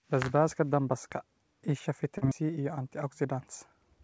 Basbaaska dambaska: isha fiitamiin C iyo antioxidants.